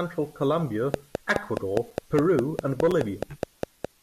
central Colombia, Ecuador, Peru and Bolivia.